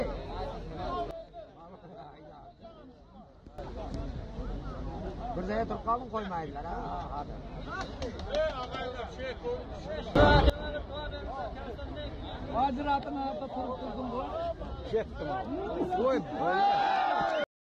Vallahi aynar. Burada yatıp kalın koymaydılar ha. Hadi. Haziratın hafta turup şey durdum bu. Çektim. Koyun. Koyun.